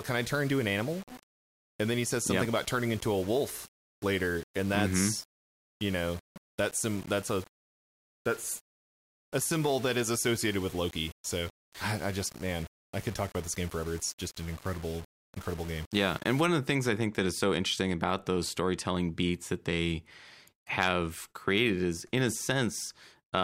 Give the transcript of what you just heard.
can I turn into an animal?" And then he says something about turning into a wolf later, and mm-hmm. that's mm-hmm. you know that's some that's a that's a symbol that is associated with Loki. So I, I just man, I could talk about this game forever. It's just an incredible incredible game. Yeah, and one of the things I think that is so interesting about those storytelling beats that they have created is, in a sense,